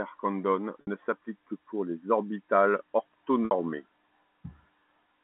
Slater-Condon ne s'appliquent que pour des orbitales orthonormées.